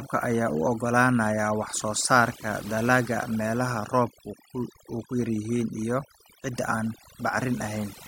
ayaa u ogolaanaya wax soo saarka dalagga meelaha roobabku ku yar yihiin iyo ciidda aan bacrin ahayn.